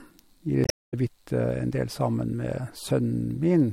I de det blitt en del sammen med sønnen min.